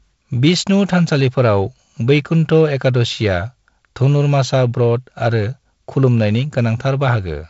विष्णु थानसालिफोराव, बैकुन्थ एकादशिआ धनुरमासा व्रत आरो खुलुमनायनि गोनांथार बाहागो।